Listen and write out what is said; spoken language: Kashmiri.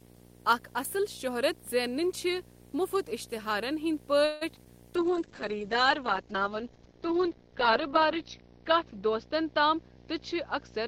اکھ اصل شہرت زینٕنۍ چھِ مُفُت اِشتِہارن ہنٛدۍ پٲٹھۍ، تُہنٛد خٔریٖدار واتناوَن تُہنٛدِ کارٕبارٕچ کتھ دوستن تام تہٕ چھِ اَکثر